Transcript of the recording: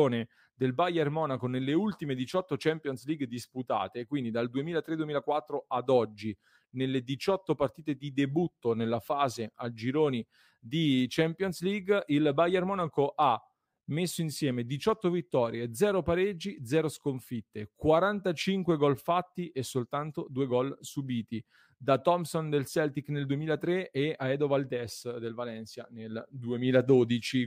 del Bayern Monaco nelle ultime 18 Champions League disputate, quindi dal 2003-2004 ad oggi, nelle 18 partite di debutto nella fase a gironi di Champions League, il Bayern Monaco ha messo insieme 18 vittorie, 0 pareggi, 0 sconfitte, 45 gol fatti e soltanto 2 gol subiti, da Thompson del Celtic nel 2003 e a Edo Valdés del Valencia nel 2012.